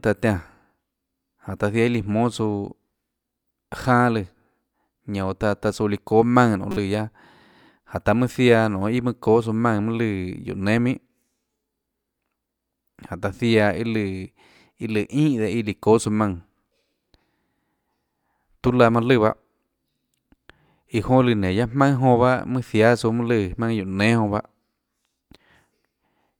taã tiánã jáhå taã ziaã líã jmónâ tsouã janâ lùã ñanã ta ã taã tsouã líã çóâ maùnã nonê lùã guiaâ jáhå taã mønâ ziaã iâ nonê iâ mønâ çoâ tsouã maùnã lùã guióå nénâ minhà jáhå taã ziaã iâ lùã iâ lùã ínhà dehâ iâ líã çóâ tsouã maùnã tuâ laã manã løã bahâ iã jonã lùã nénå guiaâ jmaønâ jonã mønâ jiáâ tsouã mønâ lùã jmaønâ guióå nénã jonã bahâ